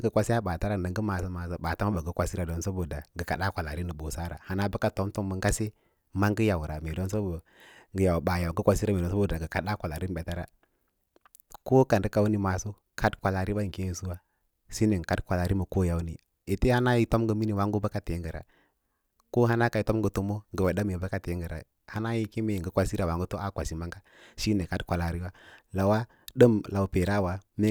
kwala ɓaatara dən ngə ma’âsə maꞌásə ɓaata ɓə ngə kwasira saboda ngə kaɗa kwalaari ma koyâmni dama hana kaví tom ngə mini bəlla teẽ ngə ra ka hana ka yi tom ngə tomo ngə weɗa mee bəka teẽ ngə ra hana yi kem yi ngə kwasira waãgə to aa kwasi maaga, shine kaɗ kwalaarira lawa ɗəm lau peera ɗəm hana